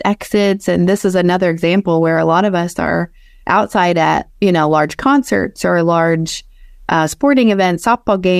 exits. And this is another example where a lot of us are outside at, you know, large concerts or large uh, sporting events, softball games,